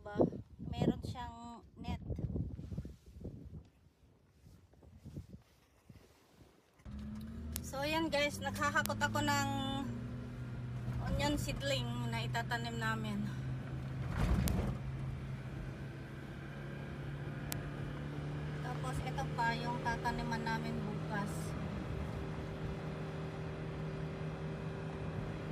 meron siyang net. So yan guys, naghahakot ako ng onion seedling na itatanim namin. Tapos ito pa yung tataniman namin bukas.